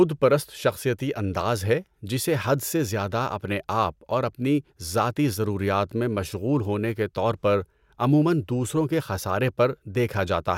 پرست شخصیتی انداز ہے جسے حد سے زیادہ اپنے آپ اور اپنی ذاتی ضروریات میں مشغول ہونے کے طور پر، عموماً دوسروں کے خسارے پر، دیکھا جاتا